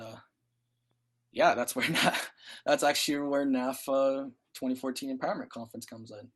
uh, yeah, that's where that's actually where NAFA 2014 Empowerment Conference comes in.